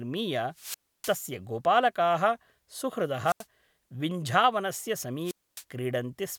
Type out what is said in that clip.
निर्मीय, तस्य गोपालकाः सुहृदः विन्झावनस्य समीपे क्रीडन्ति